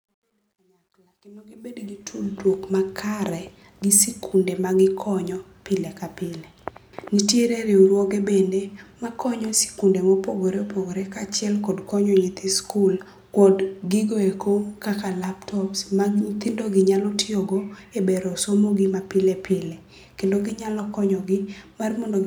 gibed kanyakla kendo gibed gi tudruok makare gi sikunde magikonyo pile ka pile. Nitiere riwruoge bende makonyo sikunde mopogore opogore kaachiel kod konyo nyithi sikul kod gigo eko kaka laptops ma nyithindogi nyalo tiyogo e bero somogi ma pile pile kendo ginyalo konyogi mondo